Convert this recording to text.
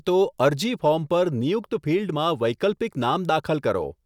તો, અરજી ફોર્મ પર નિયુક્ત ફીલ્ડમાં વૈકલ્પિક નામ દાખલ કરો.